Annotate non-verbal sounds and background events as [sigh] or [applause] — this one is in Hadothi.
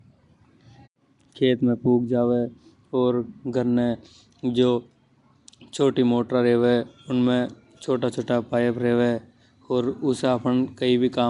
खेत में पग जावे। गन्ने जो छोटी मोटरा रेवे जीमे छोटा पाइप रेवे। [noise] जिसे आफ़न कई भी काम